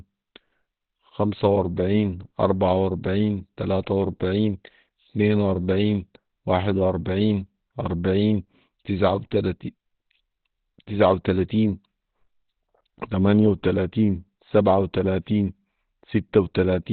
، خمسه واربعين ، اربعه واربعين ، تلاته واربعين ، اتنين واربعين ، واحد واربعين ، اربعين ،> تسعه وتلاتين ، تمانيه وتلاتين ، سبعه وتلاتين ، سته وتلاتين